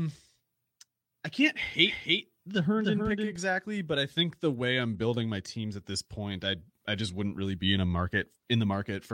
I can't hate the Herndon pick exactly, but I think the way I'm building my teams at this point, I I just wouldn't really be in a market in the market for